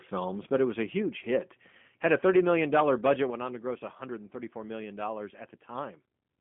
films, but it was a huge hit. Had a $30 million budget, went on to gross $134 million at the time.